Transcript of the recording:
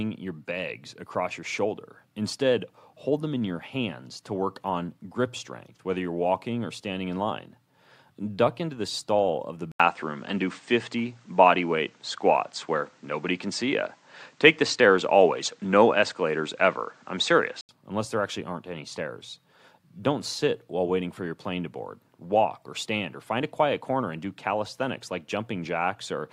your bags across your shoulder. Instead, hold them in your hands to work on grip strength, whether you're walking or standing in line. Duck into the stall of the bathroom and do 50 body weight squats where nobody can see you. Take the stairs always, no escalators ever. I'm serious, unless there actually aren't any stairs. Don't sit while waiting for your plane to board walk or stand or find a quiet corner and do calisthenics like jumping jacks or